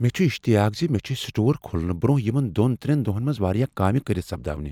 مےٚ چُھ اشتعیاق ز مےٚ چھےٚ سٹور کُھلنہٕ برٛۄنٛہہ یمن دۄن ترین دۄہن منٛز واریاہ کٲمہِ کٔرتھ سپداوٕنہ۔